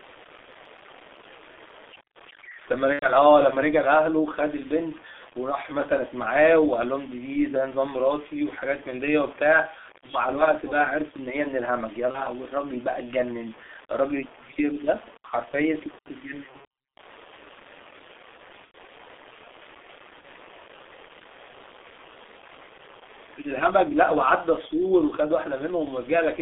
لما رجع اه لما رجع لاهله خد البنت وراح مثلا معاه وقال لهم دي دي زي نظام مراتي وحاجات من دي وبتاع ومع الوقت بقى عرف ان هي من الهمج يا لهوي الراجل بقى اتجنن الراجل الكبير ده حرفيا كده اتجنن من الهمج لا وعدى السور وخد واحده منهم ورجع لك